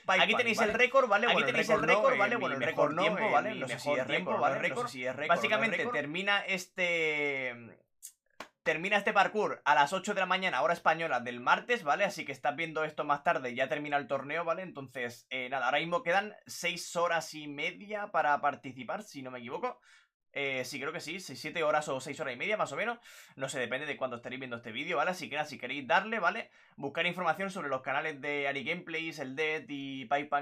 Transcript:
Pipepunk, ¿vale? Aquí tenéis el récord, ¿vale? Bueno, el récord no, eh, mi mejor tiempo, ¿vale? No sé si es récord o no es récord. Básicamente termina este termina este parkour a las 8 de la mañana, hora española del martes, ¿vale? Así que estás viendo esto más tarde, ya termina el torneo, ¿vale? Entonces, eh, nada, ahora mismo quedan 6 horas y media para participar, si no me equivoco, eh, sí, creo que sí, 7 horas o 6 horas y media más o menos. No sé, depende de cuándo estaréis viendo este vídeo, ¿vale? Así que si queréis darle, ¿vale? Buscar información sobre los canales de Ari Gameplays, el Dead y PyPunk